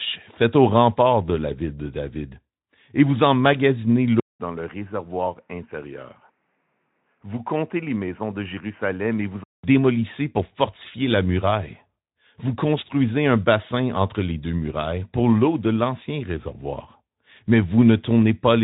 faites au rempart de la ville de David, et vous emmagasinez l'eau dans le réservoir inférieur. Vous comptez les maisons de Jérusalem et vous en démolissez pour fortifier la muraille. Vous construisez un bassin entre les deux murailles pour l'eau de l'ancien réservoir. Mais vous ne tournez pas les